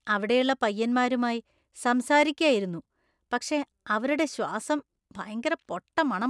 അവിടെയുള്ള പയ്യന്മാരുമായി സംസാരിയ്ക്കായിരുന്നു. പക്ഷേ അവരുടെ ശ്വാസം ഭയങ്കര പൊട്ടമണം